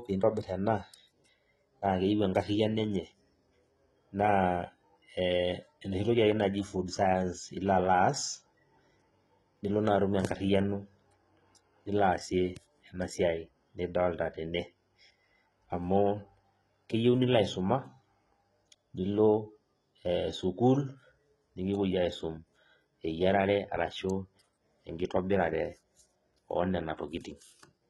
pintobir ena, naa keyieu enkarriyiano enye. Naa enoshi toki ake naji food science ilo alo aas, nilo naa atum enkarriyiano nilo aasie enasiai nidolta tene. Amuu, keyieu nilo aisuma, nilo sukuul, nikipoi aisum eyiarare arashu enkitobirare onena tokiting.